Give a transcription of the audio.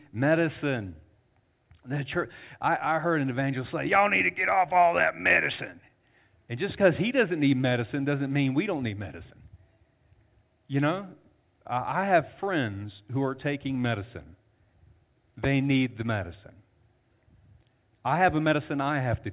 medicine. The church, I, I heard an evangelist say, Y'all need to get off all that medicine. And just because he doesn't need medicine doesn't mean we don't need medicine. You know, I have friends who are taking medicine, they need the medicine. I have a medicine I have to